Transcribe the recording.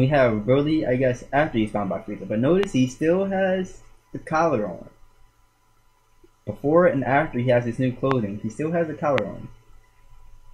we have Broly, I guess, after he's found by Frieza. But notice he still has the collar on. Before and after he has his new clothing, he still has the collar on.